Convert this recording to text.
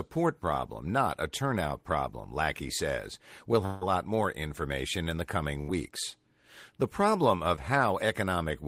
support problem, not a turnout problem, Lackey says. We'll lot more information in the coming weeks. The problem of how economic